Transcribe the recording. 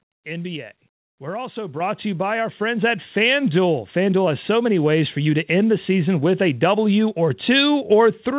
NBA. We're also brought to you by our friends at FanDuel. FanDuel has so many ways for you to end the season with a W or two or